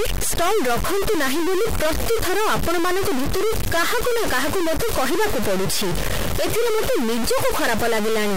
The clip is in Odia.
ଷ୍ଟଲ୍ ରଖନ୍ତୁନାହିଁ ବୋଲି ପ୍ରତି ଥର ଆପଣମାନଙ୍କ ଭିତରୁ କାହାକୁ ନା କାହାକୁ ମୋତେ କହିବାକୁ ପଡୁଛି, ଏଥିରେ ମୋତେ ନିଜକୁ ଖରାପ ଲାଗିଲାଣି।